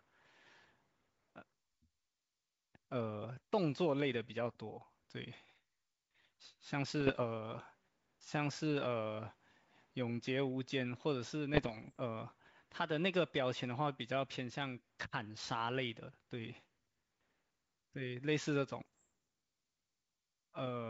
呃动作类的比较多。对，像是呃，像是呃，永劫无间，或者是那种呃，它的那个标签的话，比较偏向砍杀类的，对对，类似这种，呃，